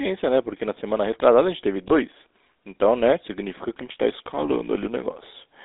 audiência, né? Porque na semana retrasada a gente teve dois. Então, né, significa que a gente está escalando ali o negócio.